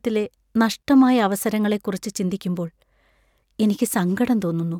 നഷ്ടമായ അവസരങ്ങളെക്കുറിച്ച് ചിന്തിക്കുമ്പോൾ എനിക്ക് സങ്കടം തോന്നുന്നു.